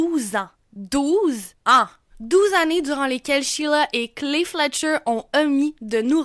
12 ans. 12 ans! 12 années durant lesquelles Sheila et Clay Fletcher ont omis de